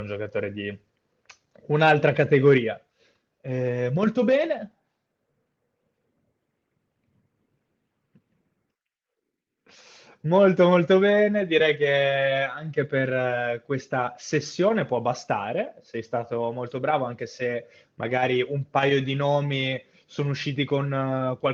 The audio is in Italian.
un giocatore di un'altra categoria. Eh, molto bene, Molto molto bene, direi che anche per eh, questa sessione può bastare, sei stato molto bravo anche se magari un paio di nomi sono usciti con eh, qualche